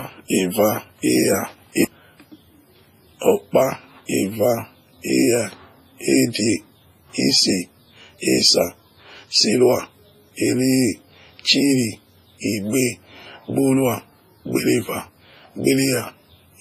eva, era, okpa, eva, era, edie, ise, esa, serua, ere, chiri, igbe, gorua, gbereva, guere eva,